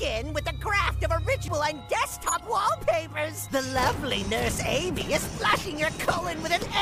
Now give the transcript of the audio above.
skin with a graft original mobile and desktop wallpapers. The lovely Nurse Amy is flushing your colon with an